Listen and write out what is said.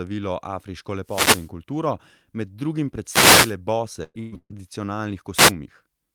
slavilo afriško lepoto in kulturo, med drugim predstavile bose in v tradicionalnih kostumih.